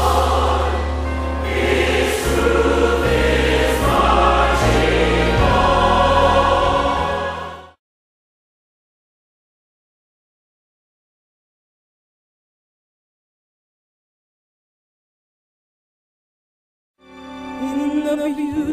the